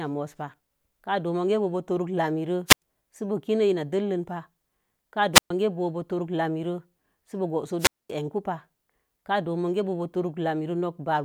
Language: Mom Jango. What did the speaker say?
ya mo̱o̱ pa. Ka do'o mo̱o̱ geə borak lamiro sibo̱o̱ kilo ina dəllən pa'a ka moon kə bo̱o̱ torəkə lamii si bo̱o̱so ənkupa. ka domun kə bo̱o̱ torun lami ro nok ba'ar